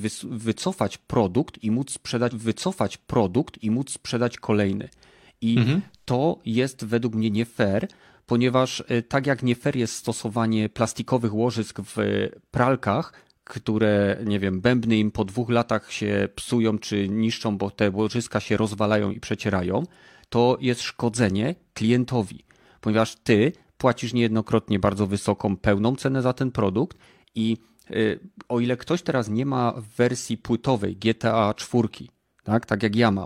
wycofać produkt i móc sprzedać kolejny. I mhm. to jest według mnie nie fair, ponieważ y, tak jak nie fair jest stosowanie plastikowych łożysk w y, pralkach, które, nie wiem, bębny im po dwóch latach się psują czy niszczą, bo te łożyska się rozwalają i przecierają, to jest szkodzenie klientowi, ponieważ ty płacisz niejednokrotnie bardzo wysoką, pełną cenę za ten produkt i y, o ile ktoś teraz nie ma wersji płytowej GTA 4, tak, tak jak ja mam,